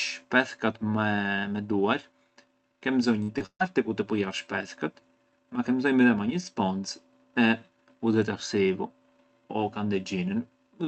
pethkat me- me duarë ke mbzonjë një tighar te ku të pujarsh pethkat, ma ke mbzonjë midhema një sponxë e un detersivu o kandexhinën,